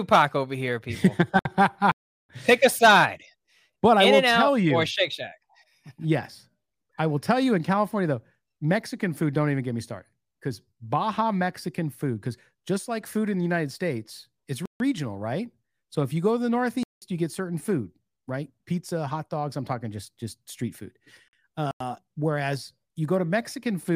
Tupac over here, people. Pick a side. But In I will tell you, or Shake Shack. yes, I will tell you. In California, though, Mexican food don't even get me started because Baja Mexican food, because just like food in the United States, it's regional, right? So if you go to the Northeast, you get certain food, right? Pizza, hot dogs. I'm talking just just street food. Uh, whereas you go to Mexican